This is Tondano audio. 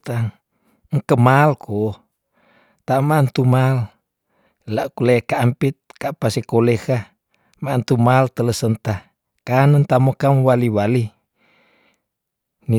entemal ko taman tumal la kule ka ampit ka pa sikole ha ma antu mal telesenta kanen tamokang wali wali